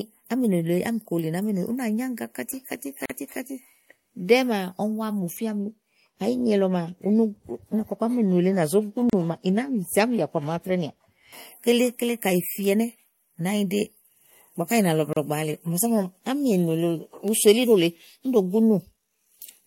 ámènù èle nì ámìko lèe nànyáàga kati kati kati kati ɖɛ́ɛ́ maa ɔm wa mu tia ni kàyi ìí ŋe lɔ maa, u na kɔkɔ ámènù èle nà zó gúnù màa ì ná mi ze ámìyàku à màáa trɛ́ɛ̀ nìà. Klekle, kàyi ì fí ɛnɛ́ nànyiɖe ígbɔ ká í nà lɔ iblɔ gbã le à mà zá mu ni ámènù èle ùú so ilígo lèe, úni ɖòo gúnù,